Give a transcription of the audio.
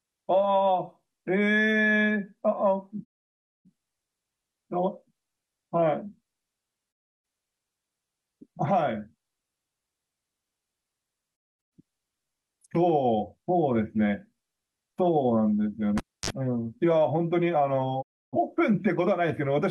ああ、ええあ、あ、あはい。はい。そう、そうですね。そうなんですよね。うん。いや、本当に、あの、5分ってことはないですけど、私